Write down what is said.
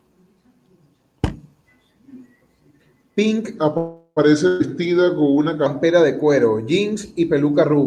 Pink aparece vestida con una campera de cuero, jeans y peluca rubia.